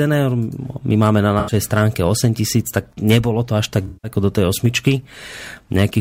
eur. My máme na našej stránke 8000, tak nebolo to až tak do tej osmičky. Nejakých